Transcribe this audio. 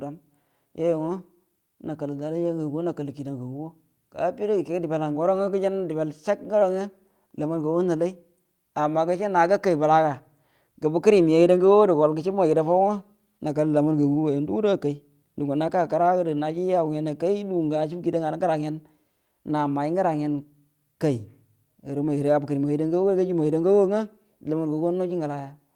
dau yoyuma nakallə daraja ngagugo nakallə kegugo afido gəkegə dibelau goro nga gəjah dibel shal goro nga lamar ngaguwa hulai amma gashe na gakai bəlaga gəbəkəri maigia ngagodə gol gushubu maigida fau nga nakallə lamar ngaguga yo ndugudo akai lungə naka kəradu naji aga ngen akai lungə ashubu ahibel nganə ngəna ngen na mai ngəra ngen kai ngərə maigida gabə kəri maigida ngagawa də gaju maigida nga lamar ngaguwa niji ngdaya